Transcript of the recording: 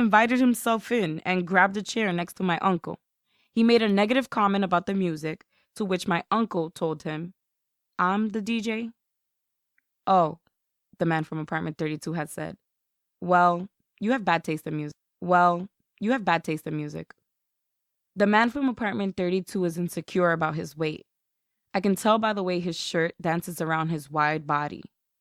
invited himself in and grabbed a chair next to my uncle. He made a negative comment about the music, to which my uncle told him, I'm the DJ, Oh, the man from apartment 32 had said. Well, you have bad taste in music. The man from apartment 32 is insecure about his weight. I can tell by the way his shirt dances around his wide body.